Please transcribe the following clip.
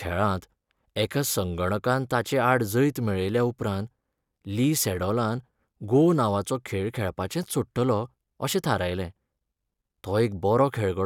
खेळांत एका संगणकान ताचे आड जैत मेळयल्या उपरांत ली सॅडॉलान "गो" नांवाचो खेळ खेळपाचेंच सोडटलों अशें थारायलें. तो एक बरो खेळगडो